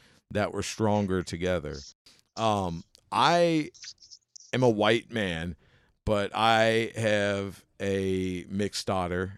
that we're stronger together um i am a white man but i have a mixed daughter